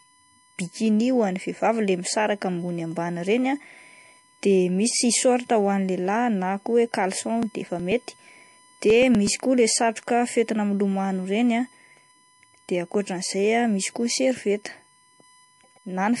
bikini hoan'ny vehivavy le misaraka ambony ambany ireny ah, de misy sôrta haon'ny lehilahy na ko hoe kalson defa mety, de misy koa le satroka fetina milomano ireny ah de akotran'izay misy koa ny servieta na ny